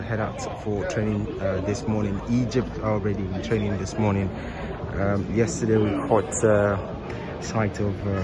head out for training uh, this morning. Egypt already training this morning. Um, yesterday we caught uh, sight of um,